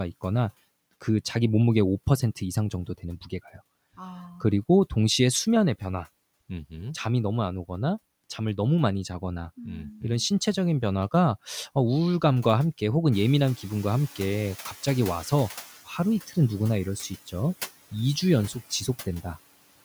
있거나 그 자기 몸무게 5% 이상 정도 되는 무게가요. 아. 그리고 동시에 수면의 변화. 음흠. 잠이 너무 안 오거나 잠을 너무 많이 자거나 음. 이런 신체적인 변화가 어, 우울감과 함께 혹은 예민한 기분과 함께 갑자기 와서 하루 이틀은 누구나 이럴 수 있죠. 2주 연속 지속된다.